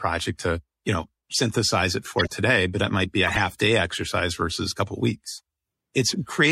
project to, you know, synthesize it for today, but that might be a half day exercise versus a couple weeks. It's creating